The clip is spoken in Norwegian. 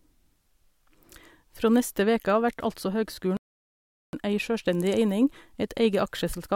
Frå neste veke av vert altså høgskulen ei sjølvstendig eining, eit eige aksjeselskap